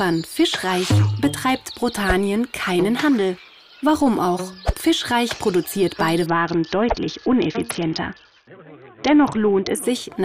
Fischreich betreibt Botanien keinen Handel. Warum auch? Fischreich produziert beide Waren deutlich uneffizienter. Dennoch lohnt es sich,